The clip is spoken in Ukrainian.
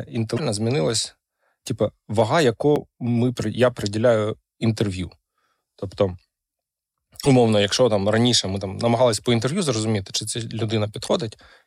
інтелектуально змінилась, типу, вага, яку ми, я приділяю інтерв'ю. Тобто, умовно, якщо там раніше ми там намагалися по інтерв'ю зрозуміти, чи ця людина підходить,